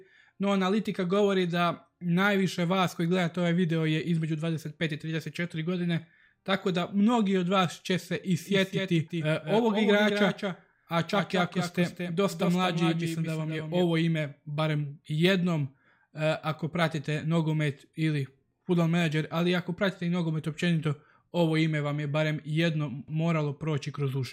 no analitika govori da najviše vas koji gledate ovaj video je između 25 i 34 godine, tako da mnogi od vas će se i sjetiti e, ovog igrača, a čak i ako ste dosta mlađi, mislim da vam je ovo ime barem jednom e, ako pratite nogomet ili Football Manager, ali ako pratite i nogomet općenito, ovo ime vam je barem jedno moralo proći kroz uši.